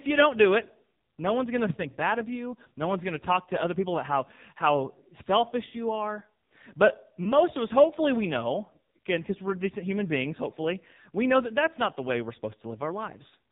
you don't do it no one's going to think bad of you no one's going to talk to other people about how how selfish you are but most of us, hopefully, we know, again, because we're decent human beings, hopefully, we know that that's not the way we're supposed to live our lives.